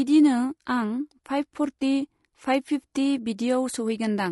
बिदिनो आं five forty, five fifty बिदियाव सौहैगोनदां।